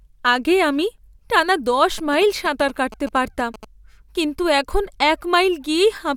আগে আমি টানা দশ মাইল সাঁতার কাটতে পারতাম, কিন্তু এখন এক মাইল গিয়েই